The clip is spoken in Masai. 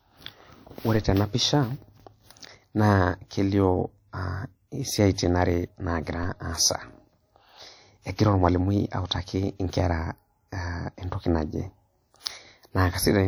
Ore tena pisha naa kelio ah isiaitin are nagira aasa. Egira olmwalimui autaki inkera aah entoki naje. Naa kasidai